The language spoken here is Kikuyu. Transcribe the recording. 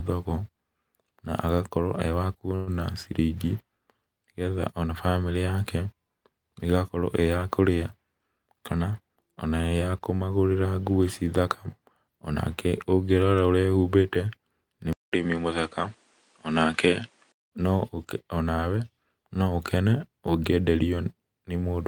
thoko, na agakorwo e wakuona ciringi, getha ona bamĩrĩ yake, ígakorwo ĩ yakũrĩa, kana ona ĩya kũmagũrĩra nguo ici thaka, onake ũngĩrora ũrĩa ehumbĩte, nĩ mũrĩmi mũthaka, onake no ũkĩ, onawe, noũkene ũngĩenderio nĩ mũndũ